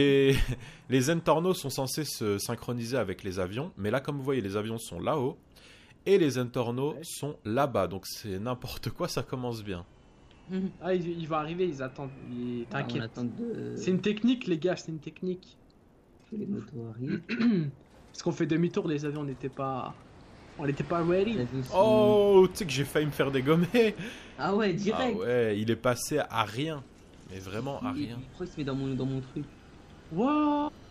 les, les entornos sont censés se synchroniser avec les avions. Mais là, comme vous voyez, les avions sont là-haut. Et les entornos sont là-bas. Donc c'est n'importe quoi, ça commence bien. Mhm. Ah, il va arriver, ils attendent. Ah, t'inquiète. C'est une technique, les gars, c'est une technique. les motos arrivent. Parce qu'on fait demi-tour, les avions, n'étaient pas. On n'était pas ready. Oh, tu sais que j'ai failli me faire dégommer. Ah ouais, direct. Ah ouais, il est passé à rien. Mais vraiment à rien. Pourquoi il se met dans mon, dans mon truc